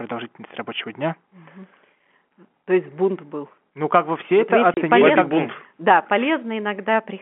продолжительность рабочего дня. Угу. То есть бунт был. Ну, как бы все вот это видите, оценили полезно, как бунт. Да, полезно иногда